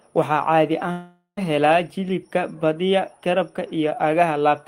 Waxaa caadi helaa jilibka, badiyaa garabka iyo aagga laabta.